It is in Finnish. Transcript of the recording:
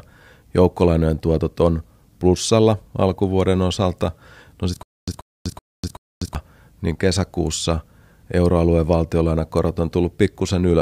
joukkolainojen tuotot on plussalla alkuvuoden osalta. No sitten niin kesäkuussa – euroalueen valtiolainakorot on tullut pikkusen